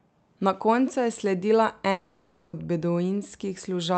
Na koncu je sledila od beduinskih